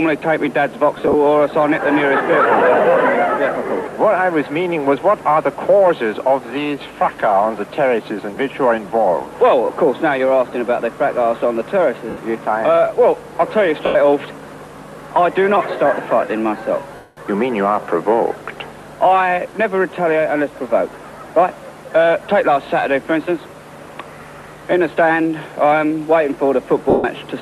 normally take my dad's Vauxhall or else I at the nearest vehicle. what I was meaning was, what are the causes of these fracas on the terraces in which you are involved? Well, of course, now you're asking about the fracas on the terraces. Yes, I am. Uh, well, I'll tell you straight off, I do not start the fight in myself. You mean you are provoked? I never retaliate unless provoked, right? Uh, take last Saturday, for instance. In the stand, I'm waiting for the football match to